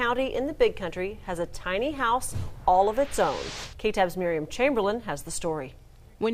county in the big country has a tiny house all of its own. KTAB's Miriam Chamberlain has the story. When